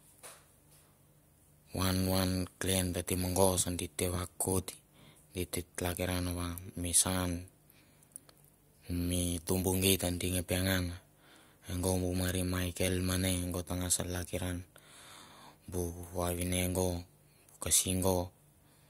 wan wan an mi tunbu geit adi nga pengan e go bu mari mi kel mane go ta ngas lakiran bu vavine go bu kasi go,